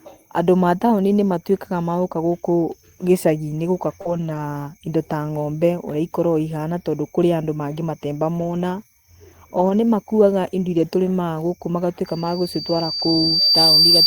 Andũ mataũni nĩmatuĩkaga magũka gũkũ gĩcagi-inĩ gũka kwona indo ta ng'ombe ũrĩa ikoragwo ihana tondũ kũrĩ andũ matemba mona. Oho nĩmakuaga indo iria tũrĩmaga gũkũ magatuĩk magũcitwara kũu taũni igatuĩka